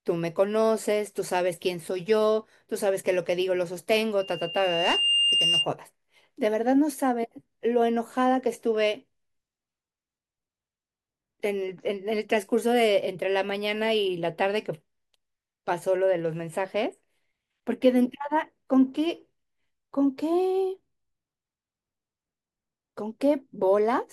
tú me conoces, tú sabes quién soy yo, tú sabes que lo que digo lo sostengo, ta, ta, ta, ta, ta. Así que no jodas. De verdad no sabes lo enojada que estuve en el, en el transcurso de entre la mañana y la tarde que pasó lo de los mensajes. Porque de entrada, ¿con qué, con qué, con qué bolas